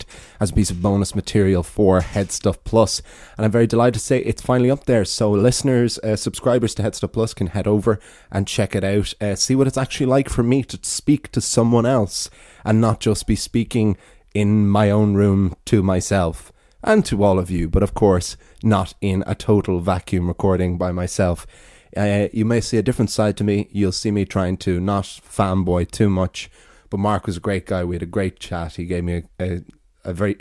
as a piece of bonus material for Head Stuff Plus. And I'm very delighted to say it's finally up there. So, listeners, uh, subscribers to Head Stuff Plus can head over and check it out. Uh, see what it's actually like for me to speak to someone else and not just be speaking in my own room to myself and to all of you, but of course, not in a total vacuum recording by myself. Uh, you may see a different side to me. You'll see me trying to not fanboy too much but Mark was a great guy. We had a great chat. He gave me a, a, a very